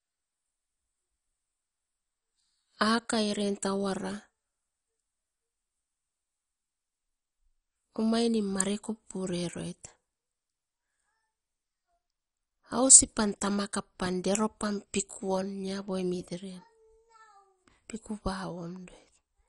Akai eren taura umainim marekoppireroit, ausipan tamakappam deropam pikuon niapomit eren pikupawomdoit.